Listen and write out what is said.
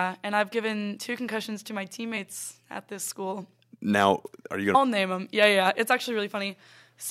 and I've given two concussions to my teammates at this school. Now, are you going I'll name them. Yeah, yeah. It's actually really funny.